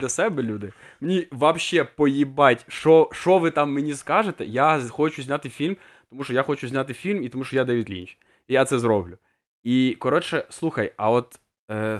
для себе, люди. Мені взагалі поїбать, що що ви там мені скажете. Я хочу зняти фільм, тому що я хочу зняти фільм, і тому що я Девід Лінч. І я це зроблю. І коротше, слухай, а от е,